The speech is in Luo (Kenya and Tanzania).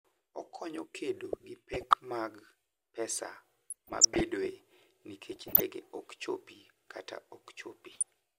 Okonyo e kedo gi pek mag pesa mabedoe nikech ndege ok chopi kata ok chopi.